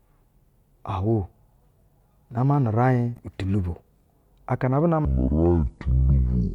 awo. Nama nu uraiŋ tububo, aka na